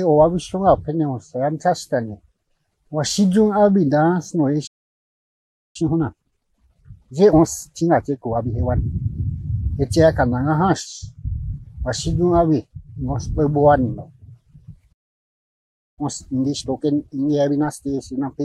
o wa bi shu ga pe ne o sa yam t s a s ta ne wa shi jun abi da no e shi huna je on ti nga t h e ko abi he wani Lah. Kecil akan nangahas. Masih dung awi. Ngos perbuan. Ngos inggis token inggi awi nasti. Sinampi